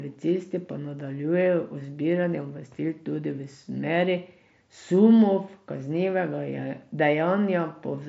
policisti pa nadaljujejo z zbiranjem obvestil tudi v smeri sumov kaznivega dejanja